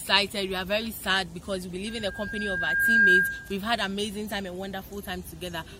excited, we are very sad because we live in the company of our teammates. We've had amazing time and wonderful time together,